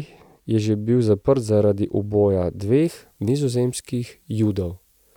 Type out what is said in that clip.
je že bil zaprt zaradi uboja dveh nizozemskih Judov.